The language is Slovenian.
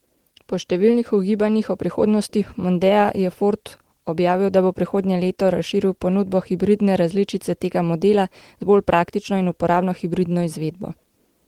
Po številnih ugibanjih o prihodnosti mondea je Ford objavil, da bo prihodnje leto razširil ponudbo hibridne različice tega modela z bolj praktično in uporabno hibridno izvedbo.